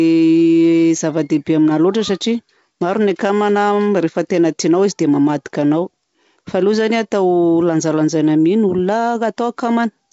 zava-dehibe aminahy loatra satria maro ny akamana rehefa tena tianao izy dia mamadika anao fa aleo zany atao lanjalanjaina mi ny olona atao akamana.